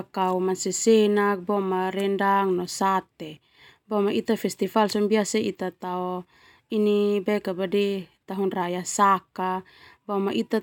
kakau manasasenak rendang no sate ita festival sona biasa ita tao Tahun Raya Saka ita